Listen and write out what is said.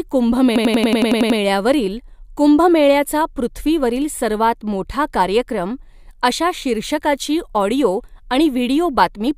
कुंभमेळ्यावरील 'कुंभमेळ्याचा पृथ्वीवरील सर्वात मोठा कार्यक्रम' अशा शीर्षकाची ऑडिओ आणि व्हिडिओ बातमी